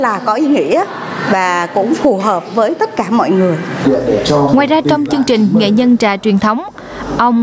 là có ý nghĩa và cũng phù hợp với tất cả mọi người. Ngoài ra trong chương trình nghệ nhân trà truyền thống Ông